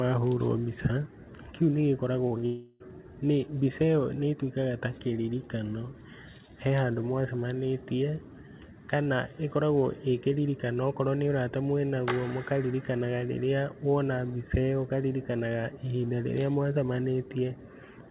mahũrwo mbica, kĩu nĩgĩkoragwo mbica ĩyo nĩtuĩkaga ta kĩririkano he handũ mwacemanĩtie, kana ĩkoragwo ĩ kĩririkano akorwo nĩ ũrata mwĩnaguo mũkaririkanaga rĩrĩa wona mbica ĩyo, ũkaririkanaga ihinda rĩrĩa mwacemanĩtie,